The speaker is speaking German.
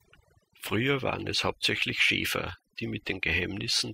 Früher waren es hauptsächlich Schäfer, die mit den Geheimnissen der